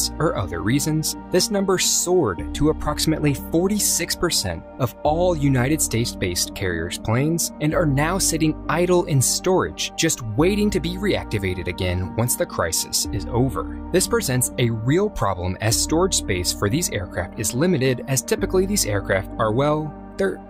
or other reasons, this number soared to approximately 46% of all United States based carriers' planes and are now sitting idle in storage, just waiting to be reactivated again once the crisis is over. This presents a real problem as storage space for these aircraft aircraft is limited as typically these aircraft are, well, they're